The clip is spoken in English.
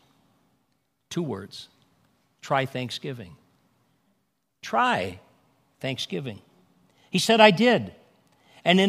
two words try thanksgiving. Try thanksgiving. He said, I did and in